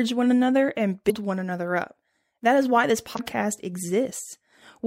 one another and one another up. That is why this podcast exists.